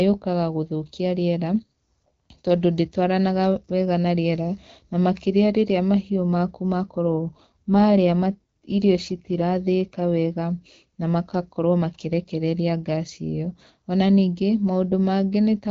yokaga gũthũkia rĩera, tondũ ndĩtwaranage wega na rĩera, na makĩria rĩrĩa mahiũ maku makorwo marĩa ma irio citirathĩĩka wega, na makakorwo makĩrekereria ngaci ĩyo, ona nĩngĩ, maũndũ mangĩ nĩ